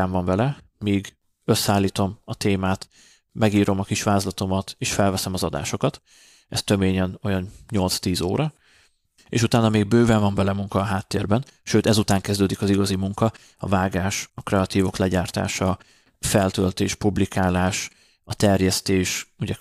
van vele, míg összeállítom a témát, megírom a kis vázlatomat, és felveszem az adásokat. Ez töményen olyan 8-10 óra. És utána még bőven van bele munka a háttérben, sőt ezután kezdődik az igazi munka, a vágás, a kreatívok legyártása, feltöltés, publikálás, a terjesztés ugye